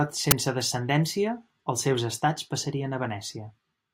mort sense descendència els seus estats passarien a Venècia.